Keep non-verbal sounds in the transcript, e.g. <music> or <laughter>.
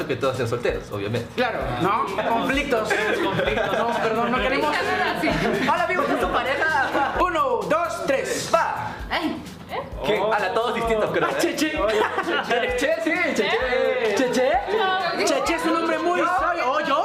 que todos sean solteros, obviamente. Claro, ¿no? Conflictos. <laughs> conflictos. No, perdón, no queremos. Hola amigos, es tu pareja. Uno, dos, tres, va. Ay. ¿eh? ¿Qué? A la todos distintos, creo. Ah, ¿eh? Che, cheche cheche sí, cheche ¿Eh? che. Che, es un hombre muy sabio. Oh, yo,